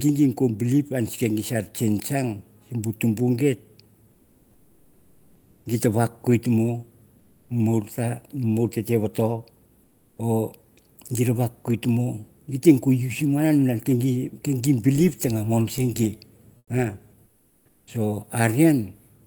ge git te bo belip so ge kinchang bu tin bu git git ta vakwit mo mur ta vator or git ta vakwit be te bo usim ngan ken be bilip a te mon sen git so are aw